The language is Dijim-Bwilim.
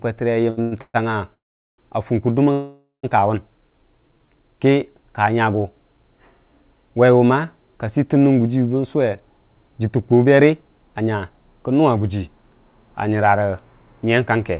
kwettərei a funkur də mən kawun kəi ka nyagu waiwuma ka sitən nən guii bən suwe a jittə kwauu berə a nya kən nuwa gujii nyərə nyang kanke